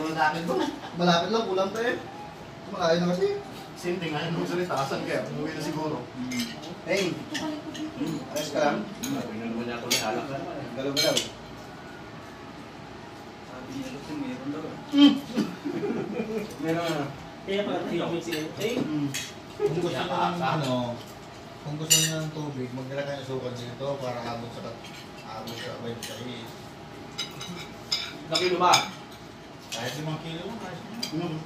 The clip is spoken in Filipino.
na sa akin to. Malapit lang, kulang pa eh. Malayo na kasi. Same thing, ayaw nung sa Asan kaya? Eh. Umuwi na siguro. Hey! Ayos ka lang? Pinan mo niya ako ni Alak. Galaw galaw. Sabi niya kasi meron daw. Meron na. Kaya pala tayo kami si Kung gusto mo ng ano, kung gusto nyo ng tubig, magdala kayo ng sukat dito para abot sa abot sa abay sa Ilang kilo ba? Kahit limang kilo, kahit Ano gusto